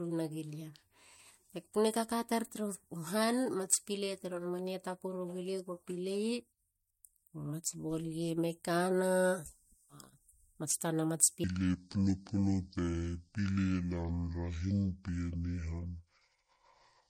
negilia. Nikaka tar tru han,. mats pile teron maniata korugulie go pile i. mats ball gamee kana na mats tun a mats pile pinopino te pile la neiera hin piien i han.